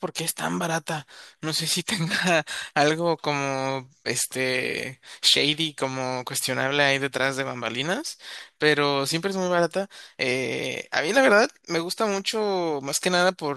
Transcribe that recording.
por qué es tan barata. No sé si tenga algo como, este, shady, como cuestionable ahí detrás de bambalinas, pero siempre es muy barata. Eh, a mí la verdad me gusta mucho, más que nada por,